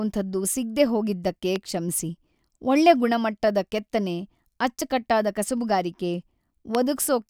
ಆಗೋಂಥದ್ದು ಸಿಗ್ದೇ ಹೋಗಿದ್ದಕ್ಕೆ ಕ್ಷಮ್ಸಿ, ಒಳ್ಳೆ ಗುಣಮಟ್ಟದ ಕೆತ್ತನೆ, ಅಚ್ಕಟ್ಟಾದ ಕಸುಬುಗಾರಿಕೆ ಒದಗ್ಸೋಕೆ